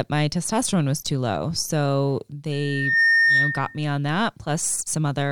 my testosterone was too low so they you know got me on that plus some